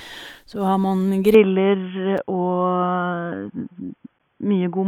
Så har man griller og mye god